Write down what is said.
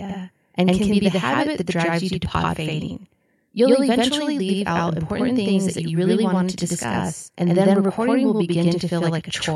and can be the habit that drives you to pod fading. You'll eventually leave out important things that you really wanted to discuss, and then recording will begin to feel like a chore.